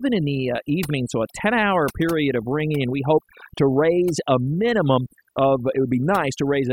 in the uh, evening, so a 10 hour period of ringing, and we hope to raise a minimum of, it would be 9 nice to raise